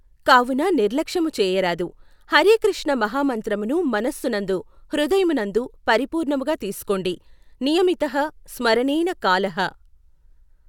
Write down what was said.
కావున నిర్లక్ష్యము చేయరాదు, హరే కృష్ణ మహామంత్రమును మనస్సు నందు హృదయము నందు పరిపూర్ణముగా తీసుకోండి, నియమితః స్మరణేన కాలః.